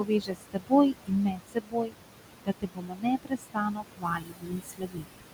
poveže s teboj in med seboj, da te bomo neprestano hvalili in slavili.